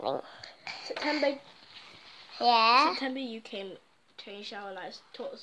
living. September. Yeah. September you came, changed our lives, taught us.